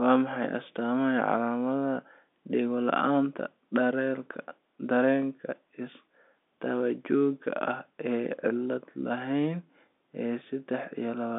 Waa maxay astaamaha iyo calaamadaha Dhego-la'aanta, dareenka is-daba-joogga ah ee aan cillad lahayn ee sedex iyo